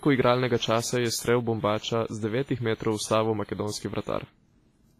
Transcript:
igralnega časa je strel Bombača z devetih metrov ustavil makedonski vratar.